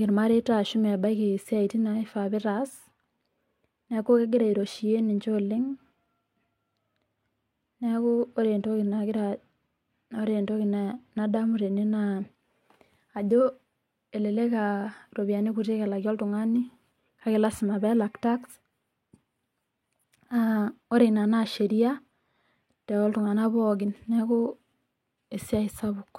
irmareita ashuu mebaiki isiaitin naifaa piitaas neeku kegira airoshiyie ninche oleng neeku ore entoki nagira adamu tene naa elelek aa iropiyiani kutik elaki oltung'ani, naa lasima peelak tax naa oreina naa sheriaa too ltung'ana pooki neeku esiaai sapuk.